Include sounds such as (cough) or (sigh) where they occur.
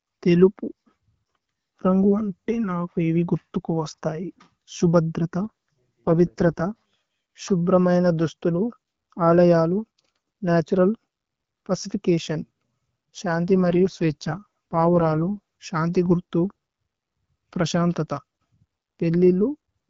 തേ ലുപു രന്ഗു അന്തേ ന കു ഏവി ഗുര്ഥു കു। (noise) വസ്ഥയി സുബദ്രത പവിത്രത സുബ്രമയന। ദുസ്ഥുലു അലയലു നതുരല് പചിഫിചതിഓന് ശന്തി। മരിയു സ്വേഛ പവുരലു ശന്തി ഗുര്ഥു പ്രശന്തത। പേല്ലി ലു